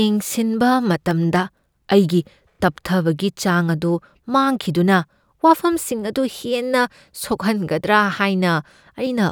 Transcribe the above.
ꯌꯦꯡꯁꯤꯟꯕ ꯃꯇꯝꯗ ꯑꯩꯒꯤ ꯇꯞꯊꯕꯒꯤ ꯆꯥꯡ ꯑꯗꯨ ꯃꯥꯡꯈꯤꯗꯨꯅ ꯋꯥꯐꯝꯁꯤꯡ ꯑꯗꯨ ꯍꯦꯟꯅ ꯁꯣꯛꯍꯟꯒꯗ꯭ꯔꯥ ꯍꯥꯏꯅ ꯑꯩꯅ